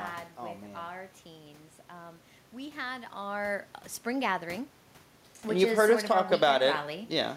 we had oh, with oh, our teens. Um, we had our spring gathering, which and you've heard us talk about it. Rally. Yeah.